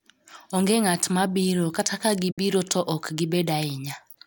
onge ngat mabiro kata ka gibiro to ok gibed ahinya